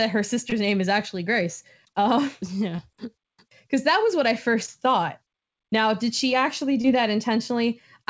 that her sister's name is actually Grace. Uh, yeah, because that was what I first thought. Now, did she actually do that intentionally?